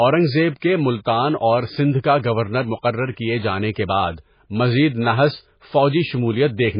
اورنگزیب کے ملتان اور سندھ کا گورنر مقرر کئے جانے کے بعد، مذید نَحْس فوجی شمولیت دیکھنے